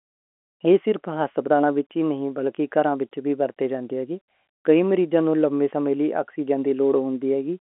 ایہ صرف ہسپتال وچ ہی نہیں بلکہ باہر وی ورتے جاندے نیں۔ کئی مریضاں نوں آکسیجن دی لوڑ ہوندی اے تے